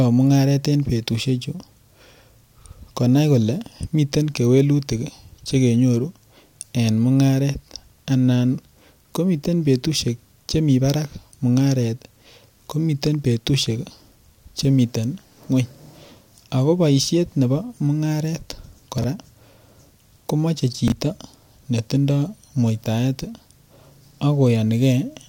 mungareet en betushek chu konai kole miten kewelutik chegenyoru en mungareet, anan komiten betushnek chemii baraak mungareet ko miten betushek chemiten ngweny, ago boishet nebo mungareet koraa komoche chito netindooi muitaet iiih ak koyonigee